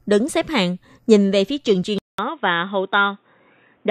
đứng xếp hàng, nhìn về phía trường chuyên đó và hô to. Đó